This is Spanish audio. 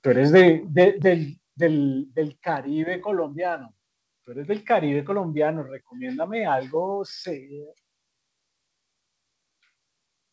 Tú eres de, de- del, del, del Caribe colombiano. Tú eres del Caribe colombiano. Recomiéndame algo. Se...